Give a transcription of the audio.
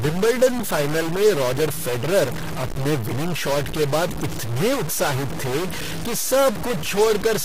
Wimbledon final में Roger Federer अपने winning shot के बाद इतने उत्साहित थे कि सब कुछ छोड़कर